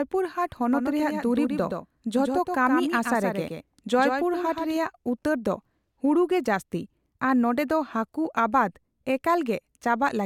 ᱡᱚᱭᱯᱩᱨᱦᱟᱴ ᱦᱚᱱᱚᱛ ᱨᱮᱭᱟᱜ ᱫᱩᱨᱤᱵ ᱫᱚ ᱡᱷᱮᱛ ᱠᱟᱹᱢᱤ ᱟᱥᱟ ᱨᱮᱜᱮ᱾ ᱡᱚᱭᱯᱩᱨᱦᱟᱴ ᱨᱮᱭᱟᱜ ᱩᱛᱟᱹᱨ ᱫᱚ ᱦᱩᱲᱩ ᱜᱮ ᱡᱟᱹᱥᱛᱤ᱾ ᱟᱨ ᱱᱚᱸᱰᱮ ᱫᱚ ᱦᱟᱠᱩ ᱟᱵᱟᱫ ᱮᱠᱟᱞ ᱜᱮ ᱪᱟᱵᱟᱜ